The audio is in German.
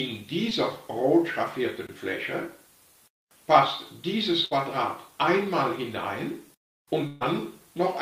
in dieser rot schraffierten Fläche passt dieses Quadrat einmal hinein und dann noch